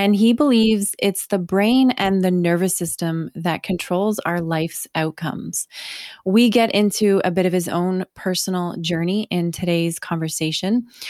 And he believes it's the brain and the nervous system that controls our life's outcomes. We get into a bit of his own personal journey in today's conversation.